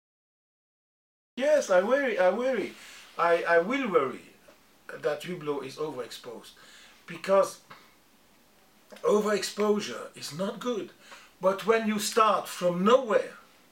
Yes, I worry, I worry. I, I will worry that Hublot is overexposed because overexposure is not good. But when you start from nowhere,